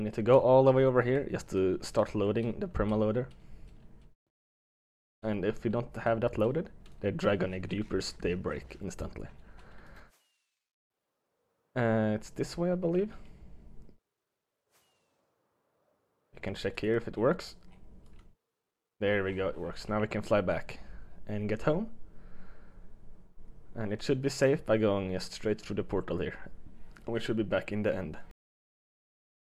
we need to go all the way over here just to start loading the permaloader. And if we don't have that loaded, the dragon egg dupers, they break instantly. Uh, it's this way, I believe. We can check here if it works. There we go, it works. Now we can fly back and get home and it should be safe by going straight through the portal here. We should be back in the end.